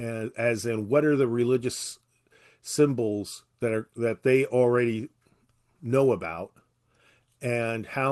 as, as in what are the religious symbols that are that they already know about, and how